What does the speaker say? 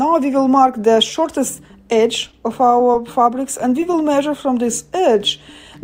Now we will mark the shortest edge of our fabrics and we will measure from this edge